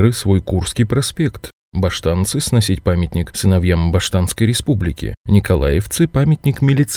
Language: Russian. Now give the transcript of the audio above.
свой Курский проспект. Баштанцы – сносить памятник сыновьям Баштанской республики. Николаевцы – памятник